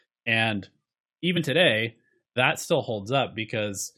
And even today, that still holds up because,